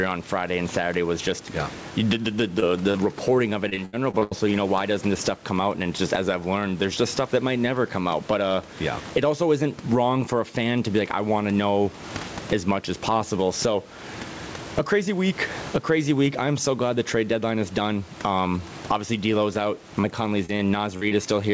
on Friday and Saturday was just yeah. the, the, the the reporting of it in general, but also you know why doesn't this stuff come out? And just as I've learned, there's just stuff that might never come out. But uh, yeah, it also isn't wrong for a fan to be like, I want to know as much as possible. So a crazy week, a crazy week. I'm so glad the trade deadline is done. Um, obviously D'Lo's out, Mike Conley's in, Naz Reid is still here,